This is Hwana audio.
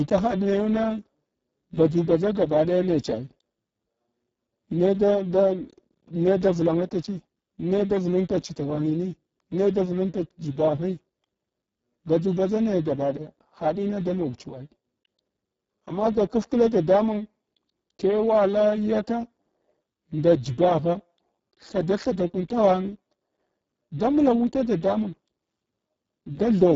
vila haɗayuna badʒubadʒa gabadoya he chai ne da da neda vlangatachi? Ne a vlangatach t’ ghangim? Ne da vlntach t’ jibaghi? Badʒu badʒa naya gaba ɗaya hadina da mogch wai amma ga kafkla dadamang tewala tata, nda jibagha thada thadakun taghange da mlawuta dadamang da thova